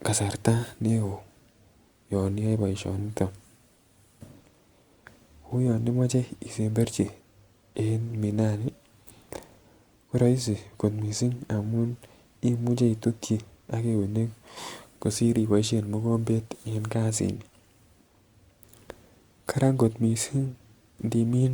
kasarta neoo yon iyoe boisioniton. Ako yon imoche isemberchi en minani koroisi kot missing amun imuche itutyi ak eunek kosir iboisien mogombet en kasit ni, Karan kot missing ndimin